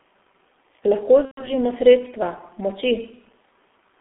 Lahko združimo sredstva, moči.